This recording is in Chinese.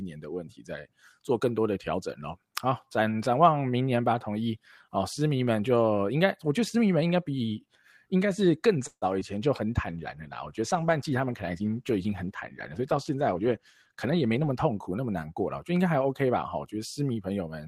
年的问题再做更多的调整咯。好，展展望明年吧，同意。哦，私迷们就应该，我觉得私迷们应该比应该是更早以前就很坦然的啦。我觉得上半季他们可能已经就已经很坦然了，所以到现在我觉得可能也没那么痛苦，那么难过了，就应该还 OK 吧哈。我觉得私迷朋友们